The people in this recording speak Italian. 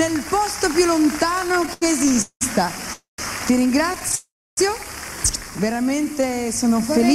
nel posto più lontano che esista. Ti ringrazio Veramente sono Vorrei